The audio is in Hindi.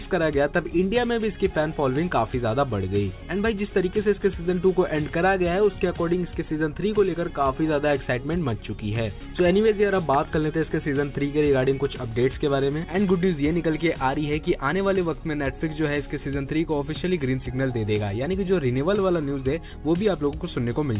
करा गया तब इंडिया में भी इसकी फैन फॉलोइंग काफी ज्यादा बढ़ गई एंड भाई जिस तरीके से इसके सीजन टू को एंड करा गया है उसके अकॉर्डिंग इसके सीजन थ्री को लेकर काफी ज्यादा एक्साइटमेंट मच चुकी है सो एनीवेज यार अब बात कर लेते हैं इसके सीजन थ्री के रिगार्डिंग कुछ अपडेट्स के बारे में एंड गुड न्यूज ये निकल के आ रही है की आने वाले वक्त में नेटफ्लिक्स जो है इसके सीजन थ्री को ऑफिशियली ग्रीन सिग्नल दे देगा यानी कि जो रिन्यूअल वाला न्यूज है वो भी आप लोगों को सुनने को मिल